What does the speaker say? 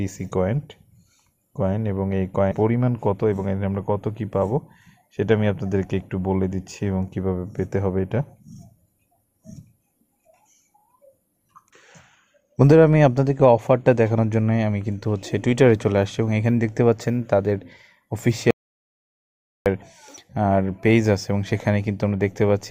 coin coin এবং এই কয়েনটার পরিমাণ কত এবং এখানে আমরা কত কি পাবো সেটা আমি আপনাদেরকে একটু বলে দিচ্ছি এবং কিভাবে পেতে হবে এটা বন্ধুরা আমি আপনাদেরকে অফারটা দেখানোর জন্য আমি কিন্তু হচ্ছে টুইটারে চলে আসছি এবং এখানে দেখতে পাচ্ছেন তাদের অফিসিয়াল আর পেজ আছে এবং সেখানে কিন্তু আমরা দেখতে পাচ্ছি